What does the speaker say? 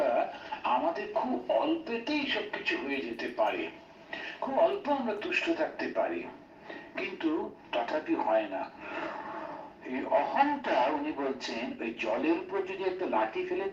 আমাদের খুব অল্পেতেই সবকিছু হয়ে যেতে পারে খুব অল্প আমরা তুষ্ট থাকতে পারি কিন্তু তথাপি হয় না এই অহংটা উনি বলছেন ওই জলের উপর যদি একটা লাঠি ফেলে